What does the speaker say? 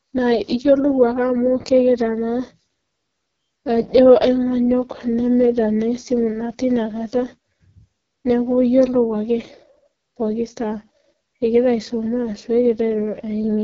naa iyiolou ake amu kegira naa anyok nemeeta naa esimu tinaata neeku iyiolou ake pooki saa egira aiuma ashu egira ayeng'iyeng'ie